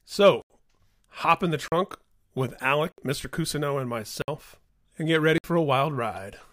So, hop in the trunk with Alec, Mr. Cousineau, and myself, and get ready for a wild ride